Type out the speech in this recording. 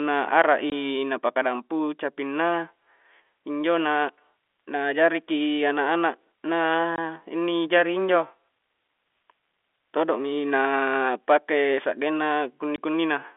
punna arak i na paka dampu capinna injo na-na ajari ki anak-anakna inni jari injo todomi na pake sakgenna kunni-kunni na.